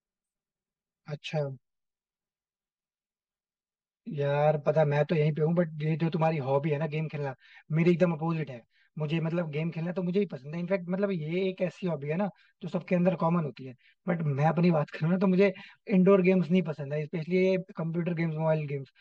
अच्छा यार पता मैं तो यहीं पे हूँ बट ये जो तुम्हारी हॉबी है ना गेम खेलना मेरी एकदम अपोजिट है मुझे मतलब गेम खेलना तो मुझे ही पसंद है इनफैक्ट मतलब ये एक ऐसी हॉबी है ना जो सबके अंदर कॉमन होती है बट मैं अपनी बात करूँ ना तो मुझे इंडोर गेम्स नहीं पसंद है स्पेशली ये कंप्यूटर गेम्स मोबाइल गेम्स